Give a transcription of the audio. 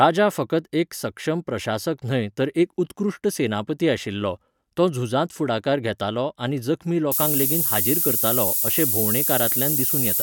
राजा फकत एक सक्षम प्रशासक न्हय तर एक उत्कृश्ट सेनापती आशिल्लो, तो झुजांत फुडाकार घेतालो आनी जखमी लोकांक लेगीत हाजीर करतालो अशें भोंवडेकारांतल्यान दिसून येता.